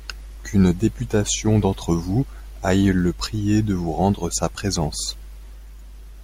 Qu'une députation d'entre vous aille le prier de vous rendre sa présence.